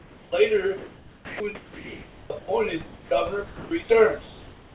Later he would appointed Governor three terms.